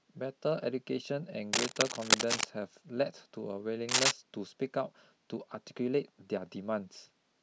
better education and greater confidence have led to a willingness to speak out to articulate their demands